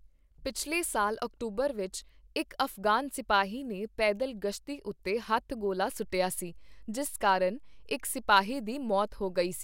ਪਿਛਲੇ ਸਾਲ ਅਕਤੂਬਰ ਵਿੱਚ ਇੱਕ ਅਫ਼ਗ਼ਾਨ ਸਿਪਾਹੀ ਨੇ ਪੈਦਲ ਗਸ਼ਤੀ ਉੱਤੇ ਹੱਥ ਗੋਲਾ ਸੁੱਟਿਆ ਸੀ, ਜਿਸ ਕਾਰਨ ਇੱਕ ਸਿਪਾਹੀ ਦੀ ਮੌਤ ਹੋ ਗਈ